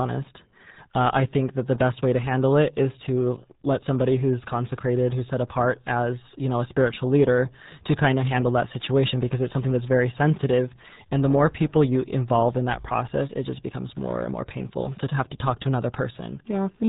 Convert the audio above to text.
honest. Uh, I think that the best way to handle it is to let somebody who's consecrated, who's set apart as you know a spiritual leader, to kind of handle that situation because it's something that's very sensitive. And the more people you involve in that process, it just becomes more and more painful to have to talk to another person. Yeah, the